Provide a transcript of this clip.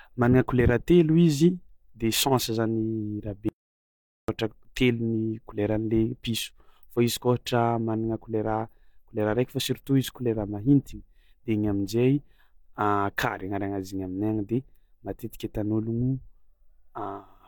managna couleura telo izy de chance zanyy rahabenazigny ôhatra telo ny couleuranilehy piso fao izy koa ôhatraa managna couleuraa couleura raiky fao surtout izy couleura mahintigny de igny aminjay kary agnaragna zigny aminay agny de matetiky ataon'ôlogno